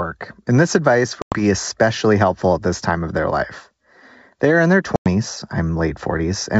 work, and this advice be especially helpful at this time of their life. They are in their 20s, I'm late 40s, and